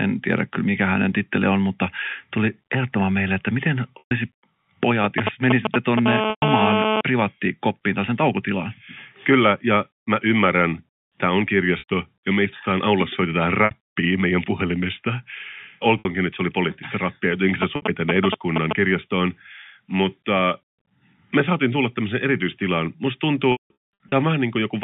en tiedä kyllä mikä hänen titteli on, mutta tuli ehdottamaan meille, että miten olisi pojat, jos menisitte tuonne omaan privaattikoppiin tai sen taukotilaan. Kyllä, ja mä ymmärrän, tämä on kirjasto, ja me istutaan aulassa, soitetaan räppiä meidän puhelimesta olkoonkin, että se oli poliittista rappia, jotenkin se sopi tänne eduskunnan kirjastoon. Mutta me saatiin tulla tämmöisen erityistilaan. Musta tuntuu, tämä on vähän niin kuin joku